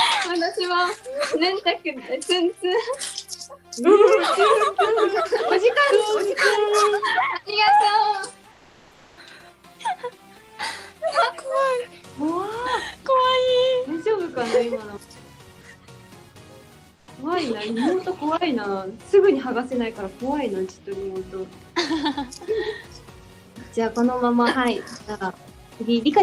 私は粘着チツンツン。お時間お時間ありがとう。怖い。怖い。大丈夫かな今の。怖いな妹怖いなすぐに剥がせないから怖いなちょっと妹。じゃあこのまま はい。じゃあ次リカ